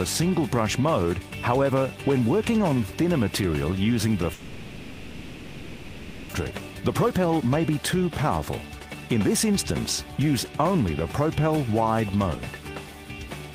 the single brush mode, however, when working on thinner material using the the Propel may be too powerful in this instance, use only the Propel Wide mode.